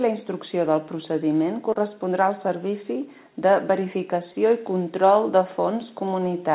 la instrucció del procediment correspondrà al Servici de Verificació i Control de Fons Comunitaris.